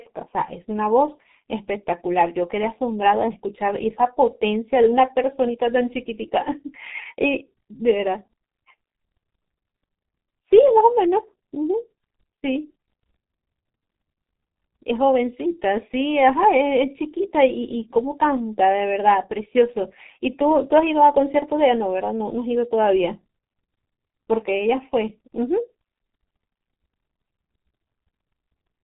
O sea, es una voz espectacular. Yo quedé asombrada de escuchar esa potencia de una personita tan chiquitica. Y de verdad. Sí, más o menos. ujú, Sí. Es jovencita, sí, ajá, es, es chiquita y, y cómo canta, de verdad, precioso. Y tú, tú has ido a conciertos de ella, no, ¿verdad? No, no has ido todavía, porque ella fue. Ujú.